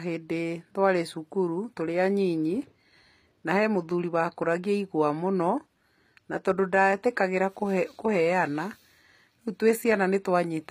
hĩndĩ twarĩ cukuru tũrĩ anyinyi, na he mũthuri wakũragia igwa mũno. Na tondũ ndetĩkagĩra kũheana, rĩu twĩ ciana nĩtwanyitanaga